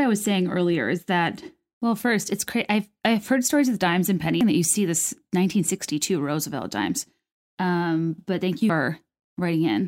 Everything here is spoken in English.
I was saying earlier is that well, first, it's crazy. I've I've heard stories with dimes and pennies, that you see this 1962 Roosevelt dimes. Um, but thank you for writing in.